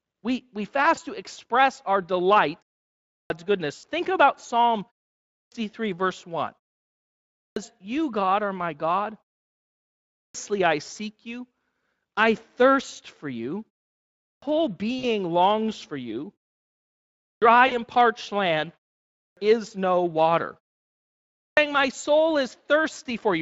We, we fast to express our delight God's goodness. Think about Psalm 63, verse 1. says, You, God, are my God. Earnestly I seek you. I thirst for you. whole being longs for you dry and parched land is no water. saying, My soul is thirsty for you.